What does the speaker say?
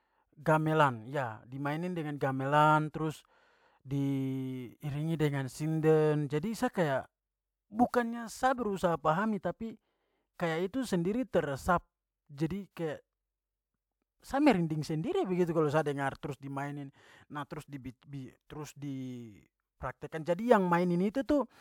gamelan, ya dimainin dengan gamelan trus diiringi dengan sinden, jadi sa kayak, bukannya sa berusaha pahami, tapi kayak itu sendiri teresap. Jadi kayak, sa merinding sendiri begitu kalau sa dengar trus dimainin, nah trus dipraktekan. Jadi yang mainin itu tu,